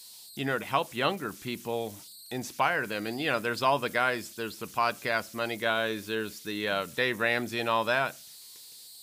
you know, to help younger people inspire them. And, you know, there's all the guys, there's the podcast Money Guys, there's the uh, Dave Ramsey and all that.